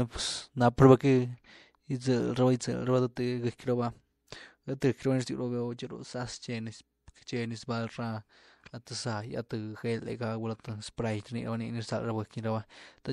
ni pzs náp raba que gýtzëly raba gýtzëly rabá, dëtë gëgky raba ni rzyw raba béhew chiru zas cheni- cheni zbál ra ah th zágy a th géle ga, gulá th srpay rnii rabánii ni rzal raba gëcky raba te